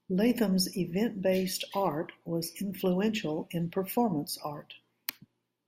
Latham's event-based art was influential in performance art.